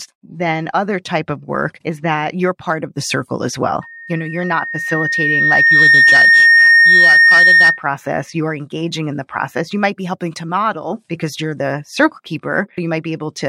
than other type of work is that you're part of the circle as well you know you're not facilitating like you're the judge you are part of that process you are engaging in the process you might be helping to model because you're the circle keeper you might be able to